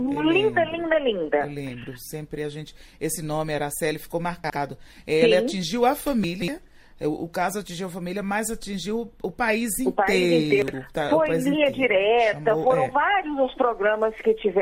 linda, linda, linda. Eu lembro, sempre a gente. Esse nome, Araceli, ficou marcado. Eh, ele Sim. atingiu a família é, o, caso atingiu a família, mas atingiu o país inteiro. O país inteiro. Tá, Foi linha inteiro. direta, Chamou, foram é. vários os programas que tiveram.